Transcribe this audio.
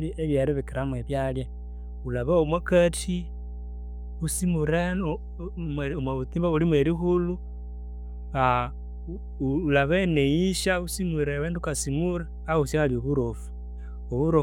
ebyeribikira mwe byalhya. Ghulabaye omwakati, ghu ghusimuremo mwo butimba obulhi mwe rihulhu, ghulhabaye ne yihya usimure, ghughende ghukasimura ahosi ahali oburofu. Oburofu